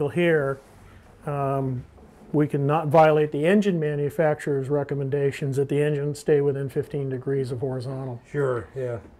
here, um, we can not violate the engine manufacturer's recommendations that the engine stay within 15 degrees of horizontal. Sure, yeah.